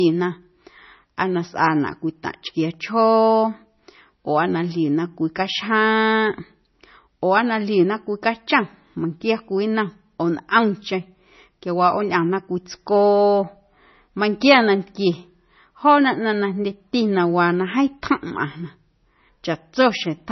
nliuna aa na sꞌaanaꞌ cwii taⁿꞌ chquiaa chjoo oo na ljiuna cwii caxjaaⁿꞌ oo na ljiuna cwii cachom meiⁿnquia cwii nnom oo ntꞌomcheⁿ quiawaa ꞌooñꞌomna cwii tsco meiⁿnquia nantquie joona ꞌnaⁿ na jndyeti na waa na jeeⁿ tjomꞌ mꞌaⁿna chaꞌtso xjeⁿ